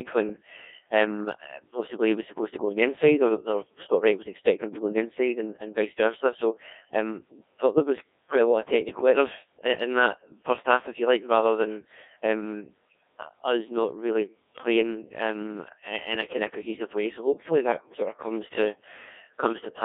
when um, possibly he was supposed to go on the inside, or, or, Scott Wright was expecting him to go on the inside, and, and vice versa. So um, thought there was quite a lot of technical errors in that first half, if you like, rather than um, us not really playing um, in a kind of cohesive way. So hopefully that sort of comes to comes to